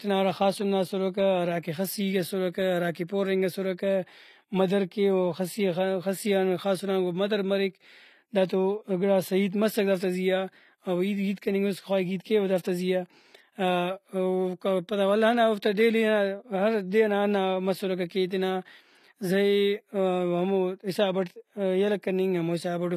تینا ہرا خاسن نا اسرکہ ہراکہ خسیک اسرکہ ہراکہ پورنگ اسرکہ مدر کہ ؤ خسی خسی آن خاسن آن مدر مریک دا تو گڑاس ہیت مسک دافتا زیہا او ہیت ہیت کننگ اُست خواہک ہیت کیوہ دافتا زیہا اوکا پدا ولدانا اوفتا ڈیلی نا ہر دے ئنا ہنا مسرکہ کہ تینا زہ ئے ہمو حسابٹ یلہ کننگ ہمو حسابٹ